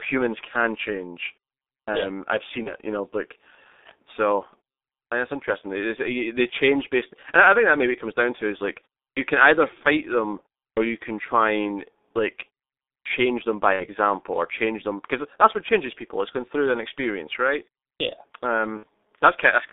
humans can change. Um, yeah. I've seen it. You know, like so. think that's interesting. It's, they change based, and I think that maybe it comes down to is like you can either fight them or you can try and like change them by example or change them because that's what changes people. It's going through an experience, right? Yeah. Um, that's kind. Of, that's kind.